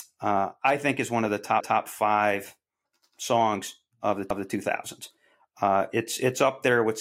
uh, I think, is one of the top five songs of the 2000s. Uh, it's it's up there with